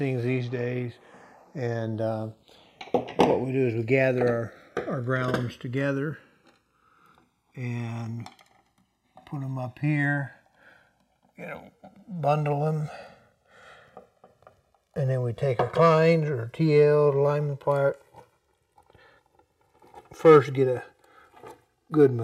things these days. And uh, what we do is we gather our, our grounds together and put them up here, you know, bundle them. And then we take our Kleins or TL alignment part. First get a good